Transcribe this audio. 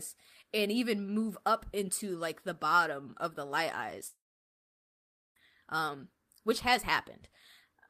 and even move up into like the bottom of the light eyes Um, which has happened.